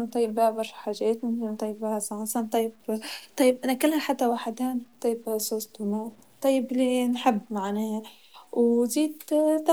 مع شوية تعليم شوية جراية ،إستشارت